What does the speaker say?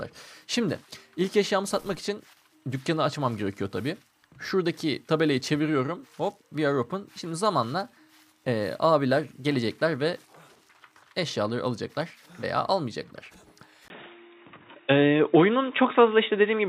Şimdi ilk eşyamı satmak için dükkanı açmam gerekiyor tabii. Şuradaki tabelayı çeviriyorum. Hop we are open. Şimdi zamanla e, abiler gelecekler ve eşyaları alacaklar veya almayacaklar. Ee, oyunun çok fazla işte dediğim gibi